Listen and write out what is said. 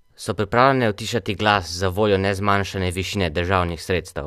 So pripravljene utišati glas zavoljo nezmanjšane višine državnih sredstev?